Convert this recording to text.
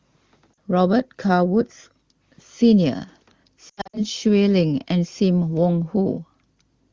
Robet Carr Woods Senior Sun Xueling and Sim Wong Hoo